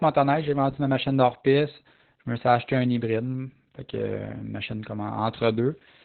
motoneige. J'ai vendu ma machine d'hors-piste. Je me suis acheté un hybride. Fait que une machine comme entre deux.